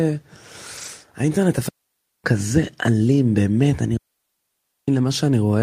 האינטרנט הפך כזה אלים, באמת, אני למה שאני רואה.